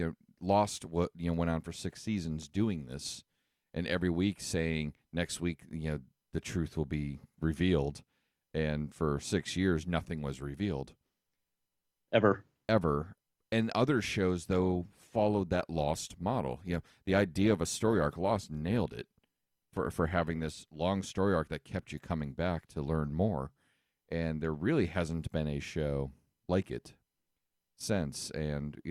know Lost what you know went on for six seasons doing this, and every week saying next week you know the truth will be revealed, and for six years nothing was revealed ever ever and other shows though followed that lost model you know the idea of a story arc lost nailed it for for having this long story arc that kept you coming back to learn more and there really hasn't been a show like it since and you